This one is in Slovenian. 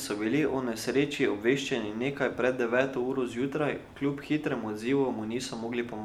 so bili o nesreči obveščeni nekaj pred deveto uro zjutraj, kljub hitremu odzivu mu niso mogli